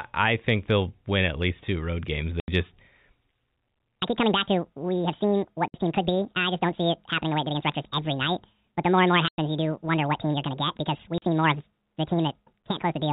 I, I think they'll win at least two road games. They just I keep coming back to we have seen what this team could be. I just don't see it happening the way it did against Rutgers every night. But the more and more it happens, you do wonder what team you're going to get because we've seen more of the team that can't close the deal